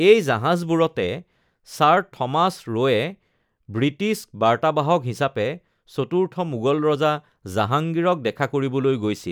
এই জাহাজবোৰতে Sir Thomas Roe British বাৰ্তাবাহক হিচাপে চতুৰ্থ মোগল ৰজা জাহাঙ্গীৰক দেখা কৰিবলৈ গৈছিল।